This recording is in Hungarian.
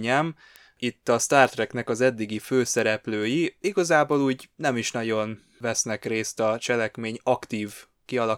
itt a Star Treknek az eddigi főszereplői igazából úgy nem is nagyon vesznek részt a cselekmény aktív